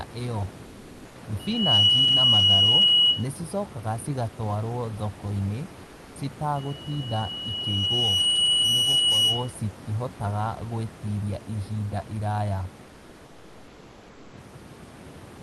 ĩyo. Thibinaci na matharũ, nĩcicokaga cigatwarwo thokoinĩ, citagũtinda ikĩigwo, nĩgũkorwo citihotaga gwĩtiria ihinda iraya.